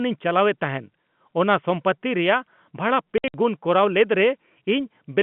ᱪᱟᱞᱟᱣᱮᱫ ᱛᱟᱦᱮᱱ ᱚᱱᱟ ᱥᱚᱢᱯᱚᱛᱛᱤ ᱨᱮᱭᱟᱜ ᱵᱷᱟᱲᱟ ᱯᱮ ᱜᱩᱱ ᱠᱚᱨᱟᱣ ᱞᱮᱫ ᱨᱮ ᱤᱧ